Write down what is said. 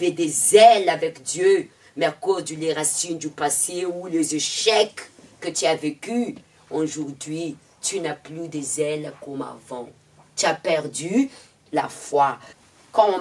des ailes avec Dieu, mais à cause des racines du passé ou les échecs que tu as vécus, aujourd'hui, tu n'as plus des ailes comme avant. Tu as perdu la foi. Quand on